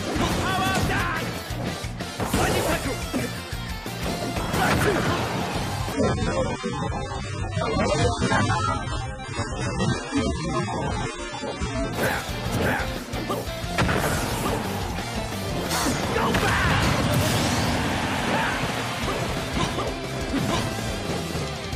パワーじゃ